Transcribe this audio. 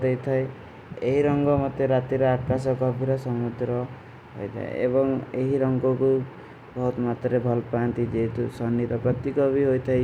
ଦେ ଥୈ। ଏହୀ ରଂଗ ମତେ ରାତୀର ଆକାସା, ଗଫିରତା ସମୁଦ୍ର ହୈ ଥୈ। ଏବଂ ଏହୀ ରଂଗୋ କୋ ବହୁତ ମତରେ ଭଲପାଂତୀ ଜେତୂ ସନିରପତ୍ତି କଭୀ ହୈ ଥୈ।